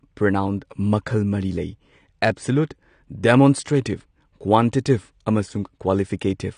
Pronoun ꯃꯈꯜ ꯃꯔꯤ ꯂꯩ꯫ ꯑꯦꯕꯁꯣꯂꯨꯠ, ꯗꯦꯃꯣꯟꯁꯇ꯭ꯔꯦꯇꯤꯚ, ꯀ꯭ꯋꯥꯂꯤꯐꯤꯀꯦꯇꯤꯚ ꯑꯃꯁꯨꯡ ꯀ꯭ꯋꯥꯟꯇꯤꯇꯤꯚ꯫